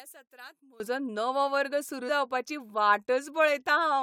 सत्रांत म्हजो नवो वर्ग सुरू जावपाची वाटच पळयतां हांव!